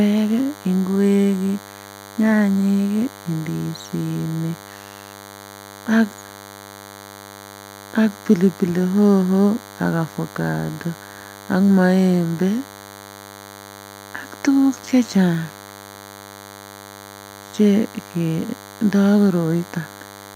kii, ingwek kii, nyanyik kii, indisinik ak pili pili hoho ak ovacado ak maembe ak tukuk che chang chekendo koroiton